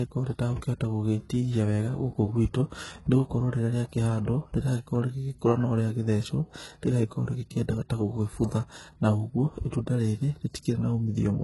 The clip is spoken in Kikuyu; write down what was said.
rĩgakorwo rĩtagũkĩhota gũgĩtihia wega gũkũ gwitũ nĩ gũkorwo rĩrĩa rĩakĩhandwo rĩragĩkorwo rĩgĩgĩkũra no rĩa gĩthecwo rĩgakorwo rĩgĩkĩenda ta gũgĩbutha na ũgũo itunda rĩrĩ rĩtikĩrĩ na ũmithio